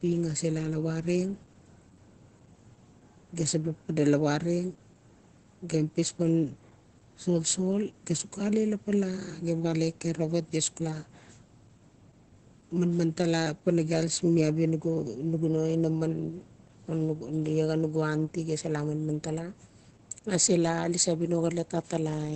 bing ase la lawareng gem sebula pade lawareng gem pis pan solsol gemsuk xale lapals gem xale kerevat gem suk la manman ta la paligal mi nugu no inaman iaxa nugu auntu ta se la manman tala iaa se la lasi abia no xolot tala